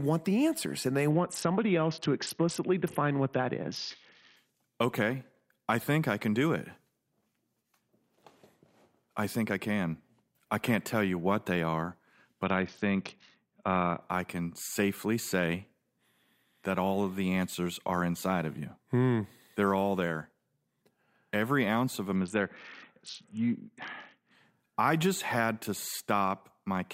want the answers and they want somebody else to explicitly define what that is. Okay. I think I can do it. I think I can. I can't tell you what they are, but I think uh, I can safely say that all of the answers are inside of you. Hmm. They're all there. Every ounce of them is there. You, I just had to stop my